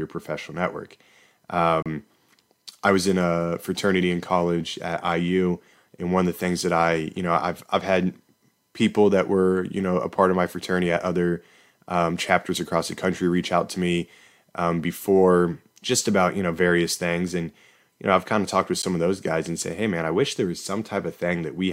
professional network? Um, I was in a fraternity in college at IU and one of the things that I, you know, I've I've had people that were, you know, a part of my fraternity at other um, chapters across the country reach out to me um, before just about you know various things, and you know I've kind of talked with some of those guys and say, hey man, I wish there was some type of thing that we